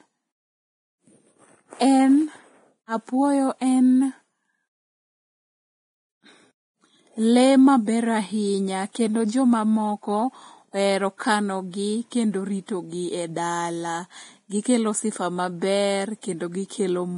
lee maber ahinya kendo jomamoko ohero kanogi kendo ritogi e dala, gikelo sifa maber kendo gikelo